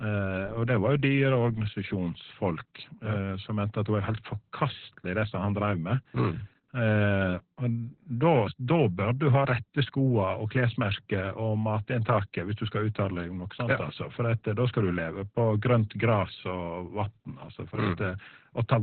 Uh, og det var jo dyre organisasjoner opposisjonsfolk eh, som mente at det var helt forkastelig, det som han drev med. Mm. Eh, og da, da, bør du ha rette skoer og klesmerke og matinntaket hvis du skal uttale deg om noe sånt. Ja. Altså. For at, eh, da skal du leve på grønt gras og vann. Altså, for mm. at, eh, å ta